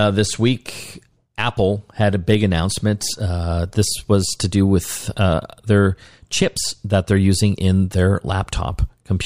this week, Apple had a big announcement. Uh, this was to do with their chips that they're using in their laptop